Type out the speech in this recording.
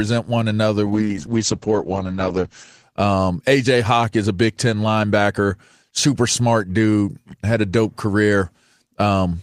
one another. We we support one another. Um, AJ Hawk is a Big Ten linebacker, super smart dude. Had a dope career. Um,